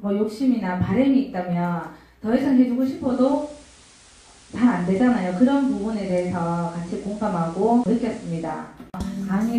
뭐 욕심이나 바램이 있다면 더 이상 해주고 싶어도 잘 안 되잖아요. 그런 부분에 대해서 같이 공감하고 느꼈습니다. 강의를